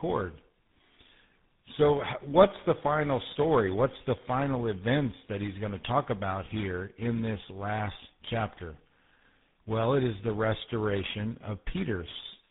record. So, what's the final story? What's the final events that he's going to talk about here in this last chapter? Well, it is the restoration of Peter's.